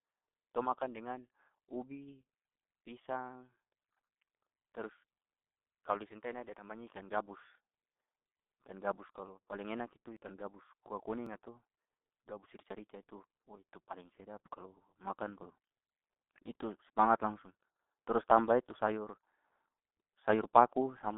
tong makan dengan ubi, pisang, terus kalau di sentani ada namanya ikan gabus- ikan gabus. Kalau paling enak itu ikan gabus kuah kuning atau gabus rica-rica itu. Wah itu paling sedap kalau makan baru itu semangat langsung. Terus tambah itu sayur paku